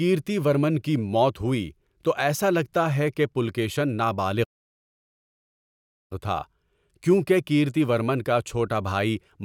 کِرتی ورمن کی موت ہوئی تو ایسا لگتا ہے کہ پُلکیشن نابالغ تھا، کیونکہ کِرتی ورمن کا چھوٹا بھائی